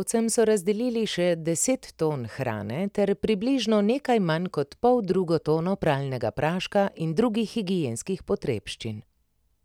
Delavcem so razdelili še deset ton hrane ter približno nekaj manj kot poldrugo tono pralnega praška in drugih higienskih potrebščin.